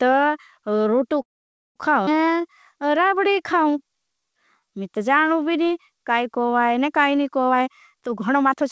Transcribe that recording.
ता रूटो खाँने राबडी खाँ में ता जानू भीनी।